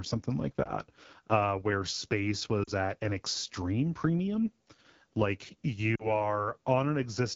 something like that, uh, where space was at an extreme premium. Like you are on an existing